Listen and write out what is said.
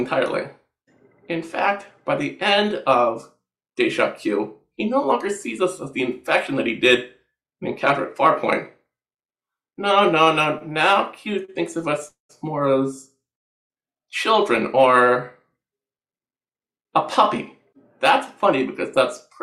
entirely. In fact, by the end of Deja Q, he no longer sees us as the infection that he did in Encounter at Farpoint. No, no, no, now Q thinks of us more as children or a puppy. That's funny because that's